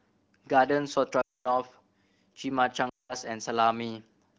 Garden Stroganoff Chimichangas and Salami